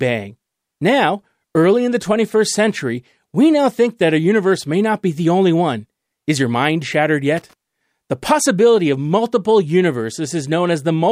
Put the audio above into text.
Bang. Now, early in the 21st century, we now think that our universe may not be the only one. Is your mind shattered yet? The possibility of multiple universes is known as the